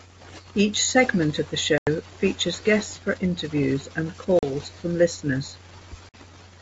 Each segment of the show features guests for interviews and calls from listeners.